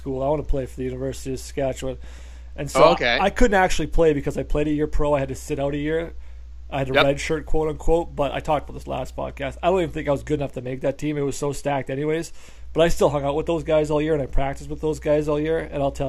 school. I want to play for the University of Saskatchewan. And so oh, okay. I, I, couldn't actually play because I played a year pro. I had to sit out a year. I had a yep. red shirt, quote unquote. But I talked about this last podcast. I don't even think I was good enough to make that team. It was so stacked, anyways. But I still hung out with those guys all year, and I practiced with those guys all year. And I'll tell